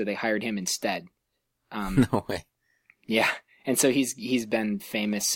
they hired him instead. Um, no way. Yeah, and so he's he's been famous